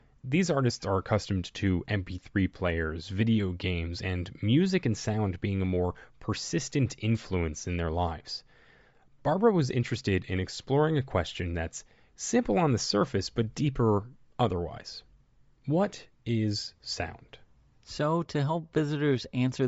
These artists are accustomed to MP3 players, video games, and music and sound being a more persistent influence in their lives. Barbara was interested in exploring a question that's Simple on the surface, but deeper otherwise. What is sound? So, to help visitors answer